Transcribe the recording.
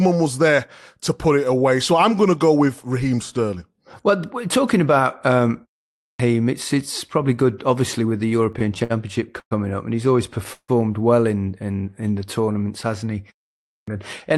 someone was there to put it away. So I'm going to go with Raheem Sterling. Well, we're talking about um, Raheem. It's it's probably good, obviously, with the European Championship coming up, and he's always performed well in in, in the tournaments, hasn't he, for England? And